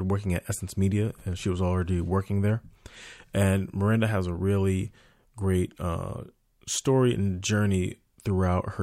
working at Essence Media, and she was already working there. And Miranda has a really great uh, story and journey throughout her